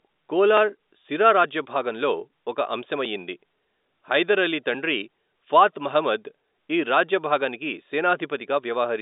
కోలార్ సిరా రాజ్యభాగంలో ఒక అంశమయ్యింది, హైదర్ అలీ తండ్రి ఫాత్ మహ్మద్ ఈ రాజ్యభాగనికి సేనాధిపతిగా వ్యవహరించాడు.